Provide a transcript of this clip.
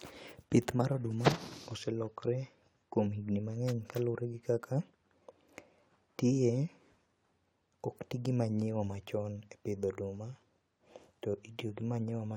Pith mar oduma oselokre kuom higni mangeny kaluore gi kaka, tiye ok tii gi manyiwa machon e pidho oduma to itiyo gi manyiwa